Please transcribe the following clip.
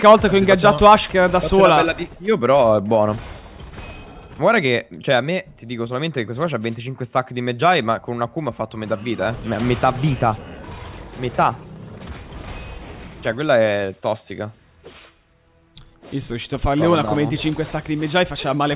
volta che ho ingaggiato Ash che era da sola. Io però è buono. Guarda che, cioè, a me ti dico solamente che questo qua c'ha 25 stack di Magi, ma con una Q mi ha fatto metà vita, eh. Metà vita. Metà. Cioè, quella è tossica. Io sono riuscito a fare Leona con 25 stack di Magi, faceva male